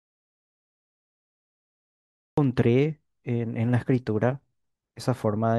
encontré en, en la escritura esa forma